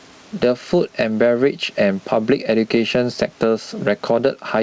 the food and beverage and public education sectors recorded higher